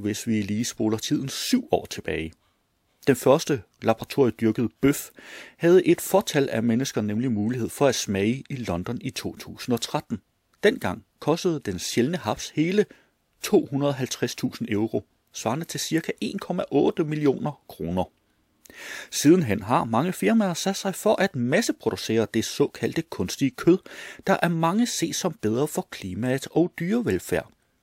hvis vi lige spoler tiden syv år tilbage – den første laboratoriedyrkede bøf havde et fortal af mennesker nemlig mulighed for at smage i London i 2013. Dengang kostede den sjældne haps hele 250.000 euro, svarende til ca. 1,8 millioner kroner. Sidenhen har mange firmaer sat sig for at masseproducere det såkaldte kunstige kød, der af mange ses som bedre for klimaet og dyrevelfærd.